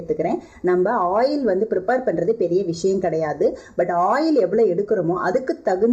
சேர்த்துக்கிறேன் நம்ம ஆயில் வந்து ப்ரிப்பேர் பண்ணுறது பெரிய விஷயம் கிடையாது பட் ஆயில் எவ்வளோ எடுக்கிறோமோ அதுக்கு தகுந்த